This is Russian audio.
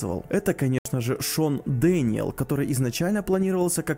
Это, конечно же, Шон Дэниел, который изначально планировался как